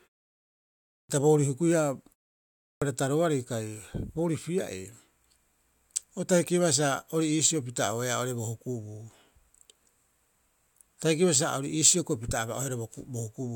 ta boorii hukuia barataroarei kai boorii pia'ii. O ta hikibaa sa ori iisio pita'oeaa oo'ore bo hukubuu. Ta hikiba sa ori iisio hioko'i pita aba'oehara bo hukubuu,